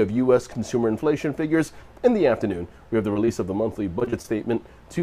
have U.S. consumer inflation figures. In the afternoon, we have the release of the monthly budget statement, 2